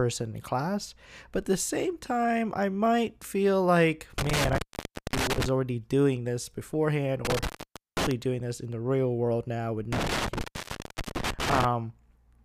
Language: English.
person in class. But at the same time, I might feel like, already doing this beforehand doing this in the real world now with Um,